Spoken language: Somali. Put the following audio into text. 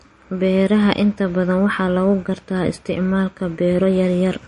beeraha inta badan waxaa lagu gartaa isticmaalka beero yaryar.